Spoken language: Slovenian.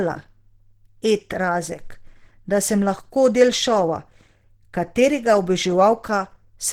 Ed Razek, da sem lahko del šova, katerega oboževalka